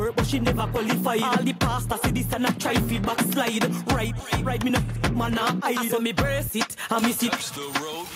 work, but she never qualified All the past, see this and I try for backslide Right, right, me no man, I hide So me brace it, I miss it